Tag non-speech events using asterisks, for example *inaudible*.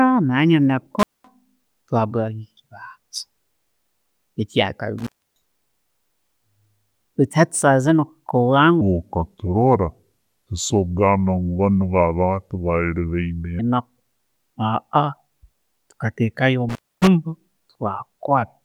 nangye ntandiika kukoora. *hesitation* Hati nka saaha ziino nko wange okamurora, tosobora gamba nti bano bayiine enaaku, twakora,